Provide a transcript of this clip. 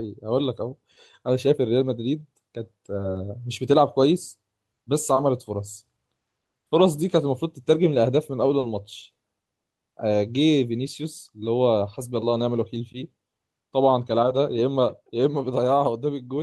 اقول لك اهو انا شايف ان ريال مدريد كانت آه، مش بتلعب كويس بس عملت فرص الفرص دي كانت المفروض تترجم لاهداف من اول الماتش آه، جه فينيسيوس اللي هو حسبي الله ونعم الوكيل فيه طبعا كالعاده يا اما يا اما بيضيعها قدام الجون